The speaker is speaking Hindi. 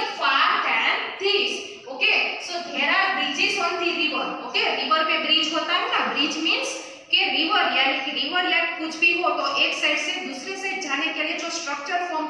कुछ भी हो तो एक साइड से दूसरे साइड जाने के लिए जो स्ट्रक्चर फॉर्म